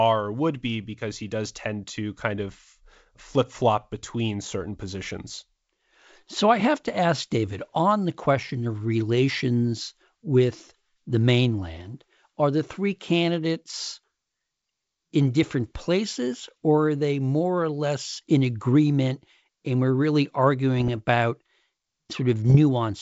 are or would be because he does tend to kind of flip flop between certain positions. So I have to ask David on the question of relations with the mainland are the three candidates in different places or are they more or less in agreement and we're really arguing about sort of nuanced